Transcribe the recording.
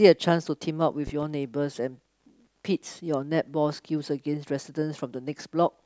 a chance to team up with your neighbours and pits your netball skills against resident from the next block